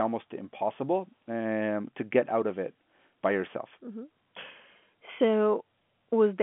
almost impossible um, to get out of it by yourself mm-hmm. So, was